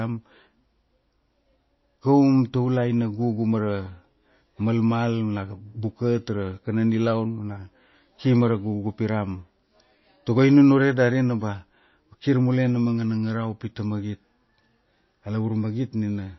kaum taulai na gugu mara malmal na buka tara kana nilaun, ma na ki mara gugu piram. Tago i nunure dari na ba kir mule na mangana ngarau pi ta magit, A lavur magit nina